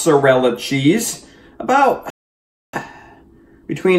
mozzarella cheese. About between